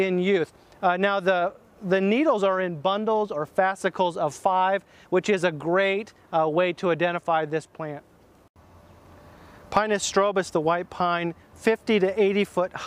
in youth. Uh, now the the needles are in bundles or fascicles of five, which is a great uh, way to identify this plant. Pinus strobus, the white pine, 50 to 80 foot